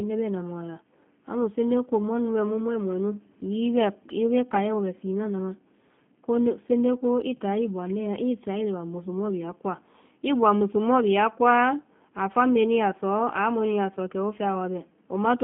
bɛna mu a la. Amu sende ko muã nu wae mu mɔimɔɛ nu, hiŋi i bɛ kaiɛ bɛ siina nama, sende ko i táa i bɔwa musu mɔ bhii a koa, i bɔwaŋ musu mɔɔ bhii a koa, a family nu ya sɔɔ- a mɔɛ nuĩ ya sɔ kɛ wo fɛa wa bɛ. woma to